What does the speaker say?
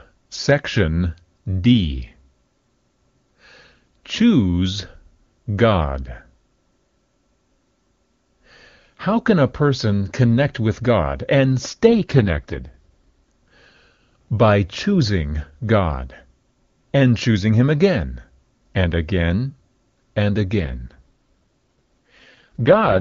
Section D. Choose God. How can a person connect with God and stay connected? By choosing God and choosing Him again and again and again. God